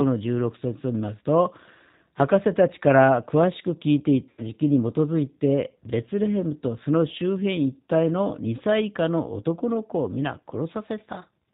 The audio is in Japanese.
の16節を見ますと博士たちから詳しく聞いていた時期に基づいてベツレヘムとその周辺一帯の2歳以下の男の子を皆殺させた